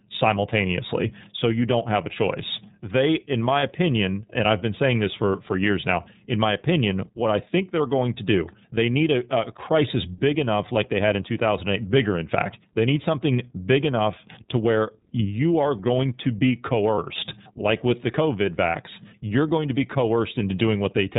simultaneously. So you don't have a choice. They, in my opinion, and I've been saying this for, for years now, in my opinion, what I think they're going to do, they need a, a crisis big enough, like they had in 2008, bigger in fact. They need something big enough to where you are going to be coerced. Like with the COVID vax, you're going to be coerced into doing what they tell